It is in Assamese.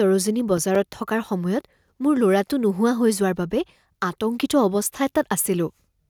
সৰোজিনী বজাৰত থকাৰ সময়ত মোৰ ল'ৰাটো নোহোৱা হৈ যোৱাৰ বাবে আতংকিত অৱস্থাত এটাত আছিলোঁ।